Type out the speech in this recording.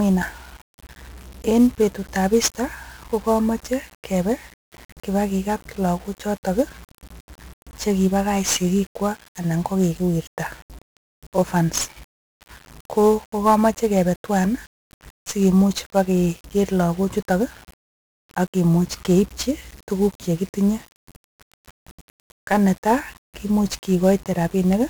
Amina, en betyut ab easter ko komoche kebe kibakikat lokok choton chekibakal sikikwak anan ko kikiwirta orphans ko komooche kebe twan nii sikumuch bokeker loko chuto ak kimuch keipji tukuk chekitinyee ka netai ki imuch kikoite rabinik